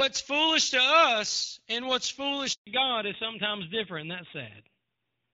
What's foolish to us and what's foolish God is sometimes different, that's sad.